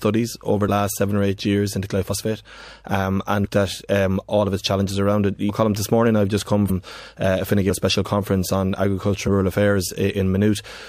studies over last seven or eight years into glyphosate um, and looked at um, all of its challenges around it. You Colm, this morning I've just come from uh, a Fine Gael special conference on agriculture rural affairs in Minute,